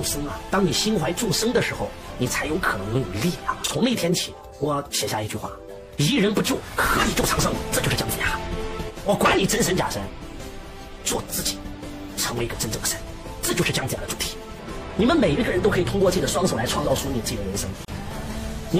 生啊！当你心怀众生的时候，你才有可能拥有力量。从那天起，我写下一句话：疑人不救，何以救苍生？这就是姜子牙。我管你真神假神，做自己，成为一个真正的神，这就是姜子牙的主题。你们每一个人都可以通过自己的双手来创造出你自己的人生，你